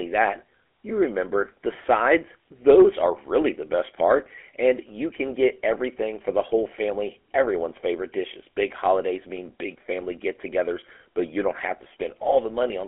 that, you remember the sides, those are really the best part. And you can get everything for the whole family, everyone's favorite dishes. Big holidays mean big family get togethers, but you don't have to spend all the money on